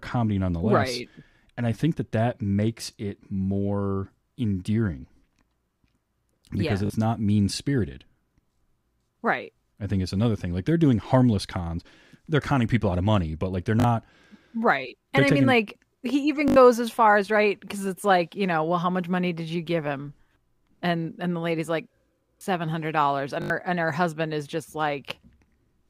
comedy nonetheless. Right. And I think that that makes it more endearing because yeah. it's not mean spirited. Right. I think it's another thing. Like they're doing harmless cons. They're conning people out of money, but like they're not. Right. They're and I taking... mean, like he even goes as far as, right? Because it's like, you know, well, how much money did you give him? And and the lady's like, seven hundred dollars, and her and her husband is just like,